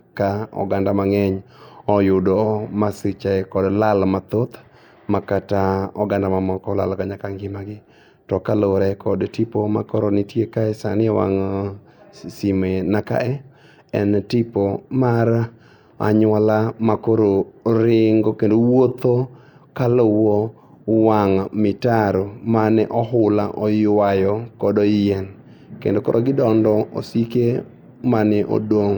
ka oganda mang'eny oyudo masiche kod lal mathoth ma kata oganda mamoko laloga nyaka ngimagi. To ka luore kod tipo makoro nitie kae sani e wang' sime na kae en tipo mar anyuola ma koro ringo kendo wuotho kaluwo wang' mitaro mane ohula oyuayo kodo yien. Kendo koro gidondo osike mane odong'